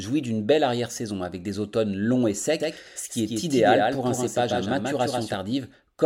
jouit d'une belle arrière-saison avec des automnes longs et secs, ce qui est idéal pour un cépage à maturation tardive comme